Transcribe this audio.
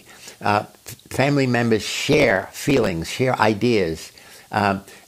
Uh, family members share feelings, share ideas, uh,